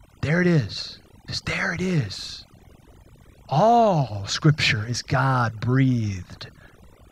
There it is. Just there it is. All Scripture is God breathed.